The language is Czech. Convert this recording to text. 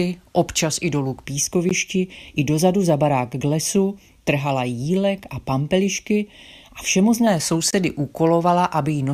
občas i dolů k pískovišti, i dozadu za barák k lesu, trhala jílek a pampelišky a všemozné sousedy úkolovala, aby jí